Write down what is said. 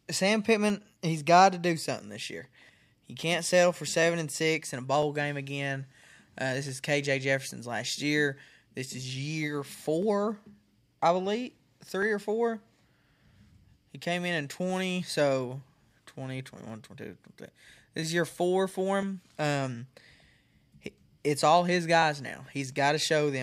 Sam Pittman. He's got to do something this year. He can't settle for seven and six in a bowl game again. Uh, this is KJ Jefferson's last year. This is year four, I believe, three or four. He came in in 20, so 20, 21, 22, 23. This is year four for him. Um, it's all his guys now. He's got to show